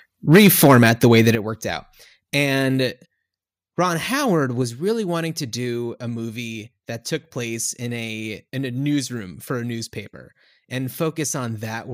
reformat the way that it worked out and ron howard was really wanting to do a movie that took place in a in a newsroom for a newspaper and focus on that